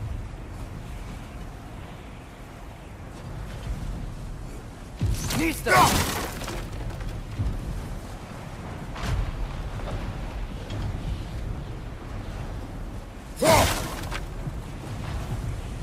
Batista!